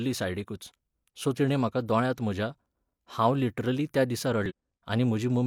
सायडीकूच, सो तिणें म्हाका दोळ्यांत म्हज्या, हांव लिटरली त्या दिसा रडलें, आनी म्हजी मम्मी